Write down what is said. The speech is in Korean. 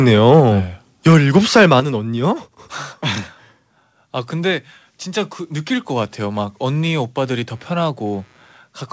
늦둥이네요. 네. 17살 많은 언니요? 아 근데 진짜 그, 느낄 것 같아요. 막 언니 오빠들이 더 편하고 가끔씩